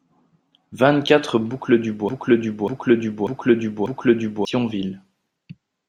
vingt-quatre boucle du Bois, Thionville